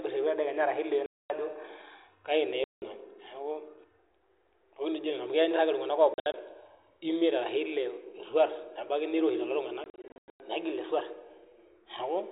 ewueji ashu ileenoo ajo kaji naa ikuna. Neaku naijo nena amu keya nirag iltunganak obaya imiet arashu ile eruat nabaiki niroshi lelo tunganak negil eruat. Neaku